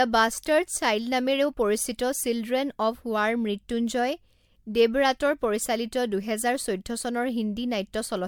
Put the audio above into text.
bastard child নামেৰেও পৰিচিত children of war Mrityunjay দেৱৰাটৰ পৰিচালিত দুহেজাৰ চৈধ্য চনৰ হিন্দী নাট্য